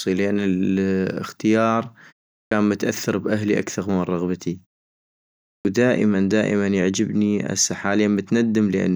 لان الاختيار كان متأثر باهلي اكثغ من رغبتي ، ودائما دائما يعجبني- هسه حالياً متندم لانو